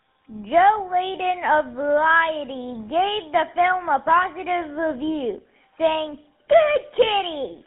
Joe Leydon of "Variety" gave the film a positive review, saying "Good kitty!